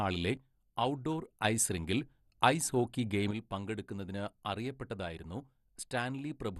ഹാളിലെ outdoor ice റിങ്കിൽ ice hockey ഗെയിമിൽ പങ്കെടുക്കുന്നതിന് അറിയപ്പെട്ടതായിരുന്നു സ്റ്റാൻലി